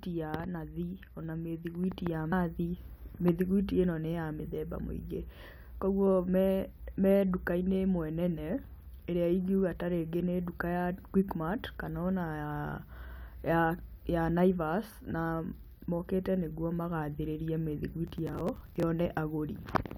ya nathi ona mĩthiguiti ya mananathi, mĩthiguiti ĩno nĩya mĩthemba mĩingĩ. Kwogwo me nduka-inĩ ĩmwe nene ĩrĩa ingiuga tarĩngĩ nĩ nduka ya Quickmat kana ona ya Naivas na mokĩte nĩgwo magathĩrĩrĩe mĩthiguiti yao yone agũri.